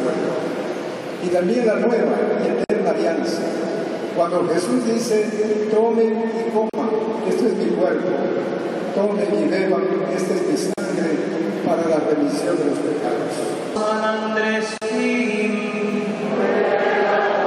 pueblo. Y también la nueva y eterna alianza cuando Jesús dice, tome y coma, esto es mi cuerpo, tome y beban, esta es mi sangre para la remisión de los pecados. San Andrés.